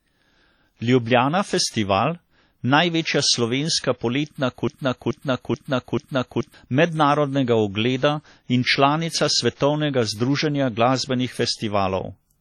Ljubljana Festival, največja slovenska poletna mednarodnega ugleda in članica svetovnega združenja glasbenih festivalov.